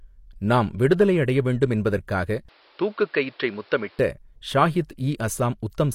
நாம் விடுதலை அடைய வேண்டும் என்பதற்காக தூக்குக் கயிற்றை முத்தமிட்ட ஷாஹித் இ அசாம் உத்தம்